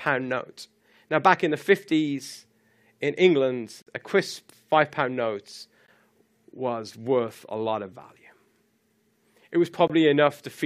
note. Now, back in the fifties in England, a crisp five-pound note was worth a lot of value. It was probably enough to feed